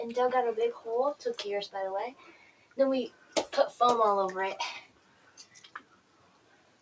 and dug out a big hole. Took years, by the way. Then we put foam all over it.